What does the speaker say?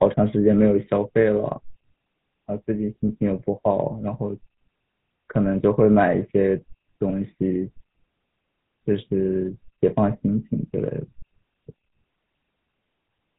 好长时间没有消费了，啊，最近心情又不好，然后可能就会买一些东西，就是解放心情之类的。